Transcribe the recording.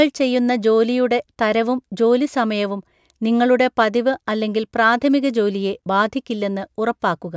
ചെയ്യുന്ന ജോലിയുടെ തരവും ജോലിസമയവും നിങ്ങളുടെ പതിവ് അല്ലെങ്കിൽ പ്രാഥമിക ജോലിയെ ബാധിക്കില്ലെന്ന് ഉറപ്പാക്കുക.